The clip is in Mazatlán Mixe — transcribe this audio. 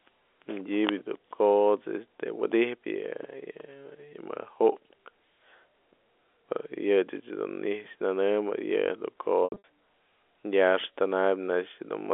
Medyëbë yë dun ko'ots este widyjpë yë yë mëjk ju'uk yë ech dun i'ixpë nënëm yë dun ko'ots ya'ax tana'apë na'axa dun